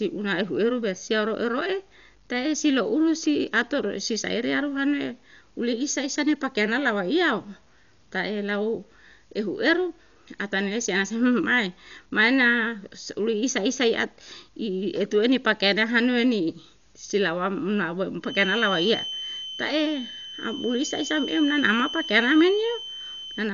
una ehu eru bersiyoroe roe tai si loulu si, ator si saere yaru mane, ue isa isa ni pake na lawaiyao, kae lau ehueru atane'e se asa hene mae, mae na su'ulo isa isai at, i etuhen pakeyane nahanue ni si lawam nauwe impake na kawaiya, ta'e elu isa isa me em nanna amata anan men yo,